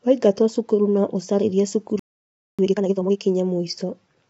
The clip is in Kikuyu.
Waingatwo cukuru no ũcaririe cukuru ĩngĩ kana gĩthomo gikinye mũico